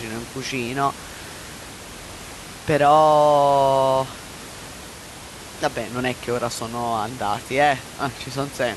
e un cugino. Però. Vabbè, non è che ora sono andati, eh, Ah, ci sono sempre.